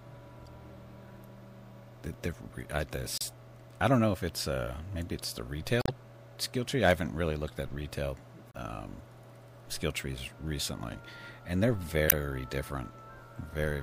The, the, I, this, I don't know if it's, uh, maybe it's the retail skill tree. I haven't really looked at retail um, skill trees recently. And they're very different. Very,